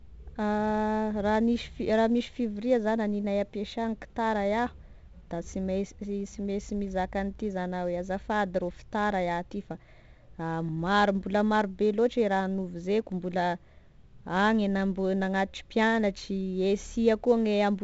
Raha nisy f-, raha misy fivoria zany haninay ampiasagna ka tara iah da sy mainsy mizaka an'ity zany ah hoe: azafady rô fa tara iah ty fa maro mbola maro loatry e raha novonzeko mbola any nambo- nagnatitrry mpiagnatry esia koa gne